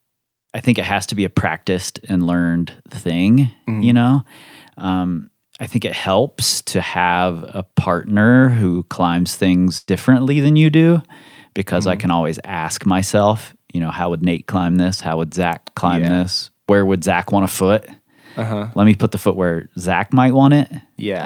I think it has to be a practiced and learned thing, mm-hmm. you know? Um, I think it helps to have a partner who climbs things differently than you do because mm-hmm. I can always ask myself, you know, how would Nate climb this? How would Zach climb yeah. this? Where would Zach want a foot? Uh-huh. Let me put the foot where Zach might want it. Yeah.